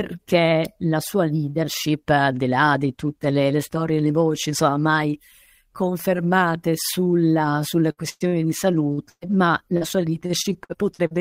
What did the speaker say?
perché la sua leadership, al di là di tutte le, le storie e le voci, insomma, mai confermate sulla, sulle questioni di salute, ma la sua leadership potrebbe